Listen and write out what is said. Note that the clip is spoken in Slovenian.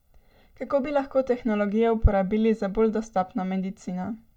Kako bi lahko tehnologijo uporabili za bolj dostopno medicino?